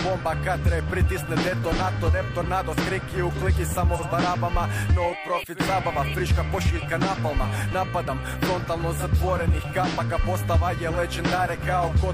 bomba bomba katre pritisne detonato Rap tornado skriki u kliki samo s barabama No profit zabava, friška pošiljka napalma Napadam frontalno zatvorenih kapaka Postava je legendare kao ko